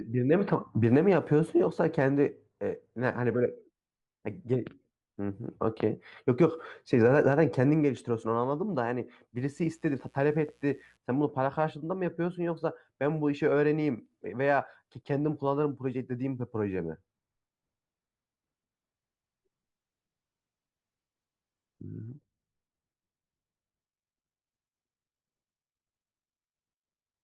birine mi tam- birine mi yapıyorsun yoksa kendi e, ne, hani böyle e, ge- Hı hı, okey. Yok yok. Şey zaten, zaten kendin geliştiriyorsun onu anladım da hani birisi istedi, ta- talep etti. Sen bunu para karşılığında mı yapıyorsun yoksa ben bu işi öğreneyim veya ki kendim kullanırım proje dediğim bir proje mi? Hı hı.